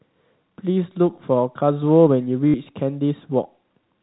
please look for Kazuo when you reach Kandis Walk